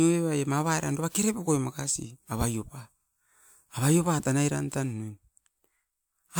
nioe vaie ma avaio pa dova kere pokoi tan,